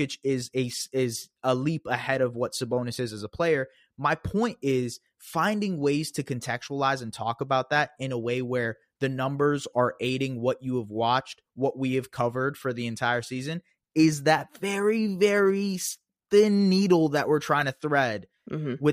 is a is a leap ahead of what Sabonis is as a player. My point is finding ways to contextualize and talk about that in a way where the numbers are aiding what you have watched, what we have covered for the entire season, is that very, very thin needle that we're trying to thread mm-hmm. with